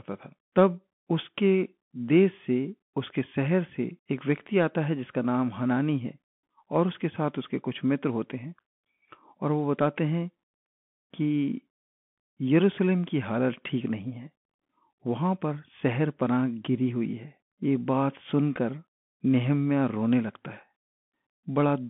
करता था तब उसके देश से उसके शहर से एक व्यक्ति आता है जिसका नाम हनानी है और उसके साथ उसके कुछ मित्र होते हैं और वो बताते हैं कि यरूशलेम की हालत ठीक नहीं है वहाँ पर शहर पना गिरी हुई है ये बात सुनकर नेहम्या रोने लगता है बड़ा